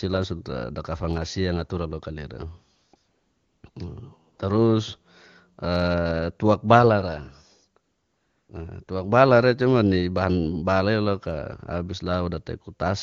langsung te dakafangasia natura loka la ira. Tarus tuakbalara, tuakbalara cuma nibahan loka abis lau dataikutasik